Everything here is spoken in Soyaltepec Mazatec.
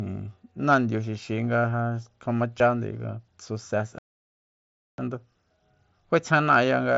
nandiu xixi nga ja kjuama chande nga suse s'endu faetsjena áaya nga